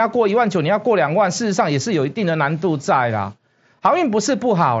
要过一万九，你要过两万，事实上也是有一定的难度在啦。航运不是不好